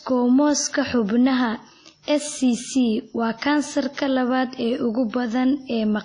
Squamouska xubnaha (SCC) waa kansarka labaad ee ugu badan ee